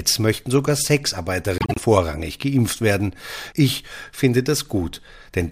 Jetzt möchten sogar Sexarbeiterinnen vorrangig geimpft werden. Ich finde das gut, denn